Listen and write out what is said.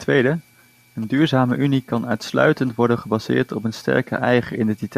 tweede: een duurzame unie kan uitsluitend worden gebaseerd op een sterke eigen identiteit.